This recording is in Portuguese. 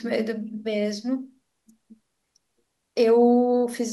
medo mesmo. Eu fiz